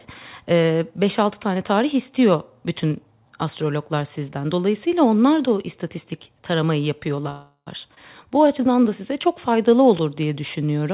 5-6 e, tane tarih istiyor bütün astrologlar sizden. Dolayısıyla onlar da o istatistik taramayı yapıyorlar. Bu açıdan da size çok faydalı olur diye düşünüyorum.